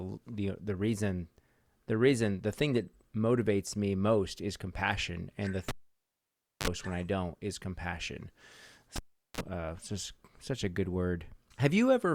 the the reason, the reason, the thing that motivates me most is compassion, and the thing most when I don't is compassion. uh, just such a good word. Have you ever